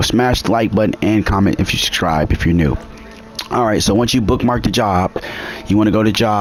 Smash the like button and comment if you subscribe if you're new. Alright, so once you bookmark the job, you want to go to